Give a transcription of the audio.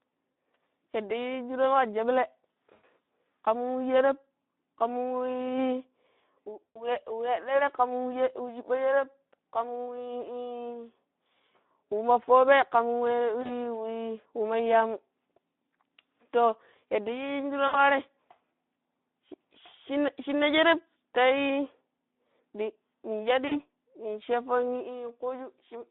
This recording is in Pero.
Yadda shi yiijin shuran ƙa jeble ƙam no̱ng wu sherep, ƙam nong wuwe we yeɗɗere ƙam nong wu chiɓɓa̱ sherep ƙam no̱ng i-wu ma fo̱o̱be ƙam no̱ng i wemma iyyaamu, to, yadda shi yiijin shuran ƙa te shinna sherep, tai nshadi nsheepo̱n ƙuju chia̱a̱a